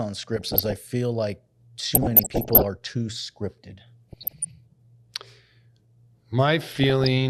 on scripts is I feel like too many people are too scripted. My feeling